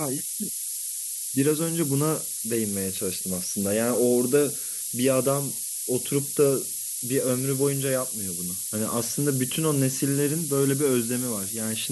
Biraz önce buna değinmeye çalıştım aslında. Yani orada bir adam oturup da bir ömrü boyunca yapmıyor bunu. Hani aslında bütün o nesillerin böyle bir özlemi var. Yani